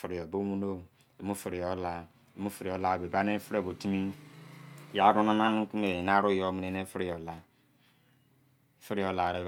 firi yola emufiri yo labo e ba eni firiyo bo timi yearu nana nimi kimiyan yeni aru you mu eni firi yola efiri i yo la e